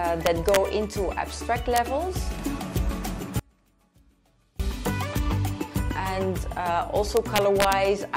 that go into abstract levels. and uh, also color wise